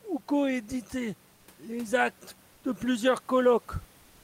ou coédité les Actes de plusieurs colloques.